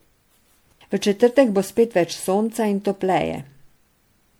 V četrtek bo spet več sonca in topleje.